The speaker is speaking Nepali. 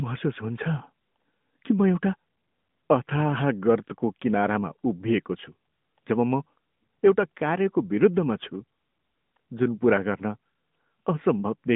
महसुस हुन्छ कि म एउटा अथाह गर्तको किनारमा उभिएको छु जब म एउटा कार्यको विरुद्धमा छु जुन पुरा गर्न असम्भव